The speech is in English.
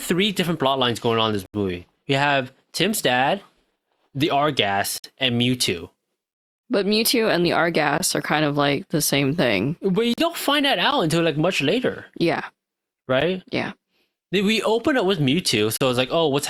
three different plot lines going on in this movie. We have Tim's dad, the R gas, and Mewtwo. But Mewtwo and the R gas are kind of like the same thing. But you don't find that out until like much later. Yeah. Right? Yeah. Then we open up with Mewtwo, so it's like, oh, what's